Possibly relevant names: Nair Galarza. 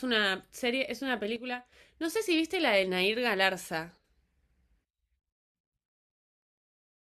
una serie, es una película. No sé si viste la de Nair Galarza.